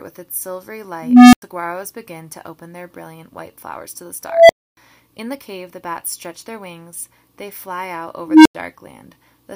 with its silvery light, saguaros begin to open their brilliant white flowers to the In the cave, the bats stretch their wings. They fly out over dark land. The